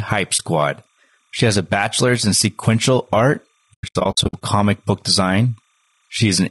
Hype Squad. She has a bachelor's in sequential art, which is also comic book design. She is an